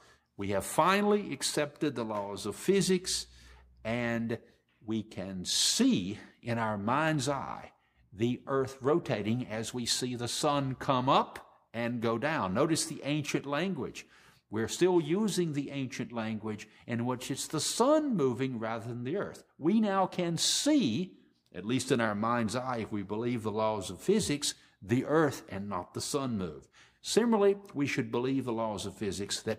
We have finally accepted the laws of physics and we can see in our mind's eye the earth rotating as we see the sun come up and go down. Notice the ancient language. We're still using the ancient language in which it's the sun moving rather than the earth. We now can see, at least in our mind's eye, if we believe the laws of physics, the earth and not the sun move. Similarly, we should believe the laws of physics that